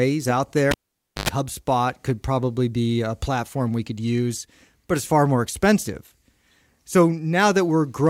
ways out there. HubSpot could probably be a platform we could use, but it's far more expensive. So now that we're